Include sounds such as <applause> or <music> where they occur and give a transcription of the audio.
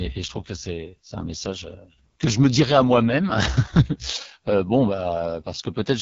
et je trouve que c'est c'est un message euh, que je me dirais à moi-même. <laughs> Euh, bon bah parce que peut-être